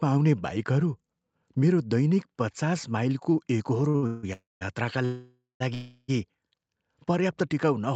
आउने बाइकहरू मेरो दैनिक पचास माइलको एकोहोरो यात्राका लागि पर्याप्त टिकाउ